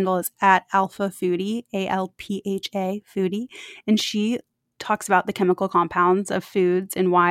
handle is at Alpha Foodie, A L P H A Foodie, and she talks about the chemical compounds of foods and